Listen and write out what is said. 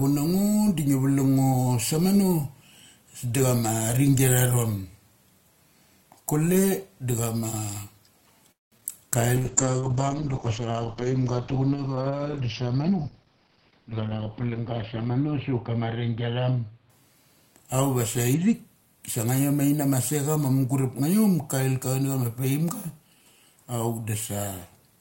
chun na ngo da ngi valung ngo samano stick chama arringi atha thon. Kule da chama kail cha chabung da kasa chapaimga che tuchun nacha da sa mano da cathia cha plung ga sammano savat kama arringi athum. Auk va seithik dase ngaiom caina ma sechama mugurap ngaiom, kai ka chana chang paim go auk dasa.